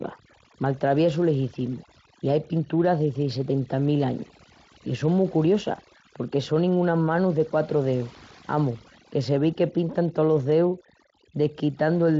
Maltraviessu la izimus, i ain pinturas dendi ai sessenta mil añus. I son mu curiosas porque sonin unas manus de quatru deus, amus que se vei que pintan tolos deus desquitandu el